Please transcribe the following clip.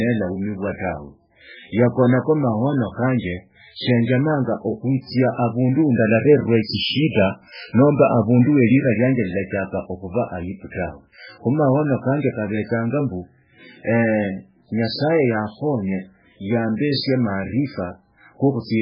neelamibwa yawa yako nako amaona kanje kabetsenga mbu nyasaye yaakhanye unaambesie amaarifa kwa khutsiriraa